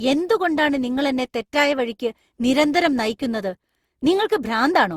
എന്തുകൊണ്ടാണ് നിങ്ങൾ എന്നെ തെറ്റായ വഴിക്ക് നിരന്തരം നയിക്കുന്നത്. നിങ്ങൾക്ക് ഭ്രാന്താണോ?